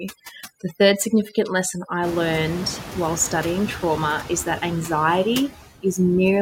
The third significant lesson I learned while studying trauma is that anxiety is merely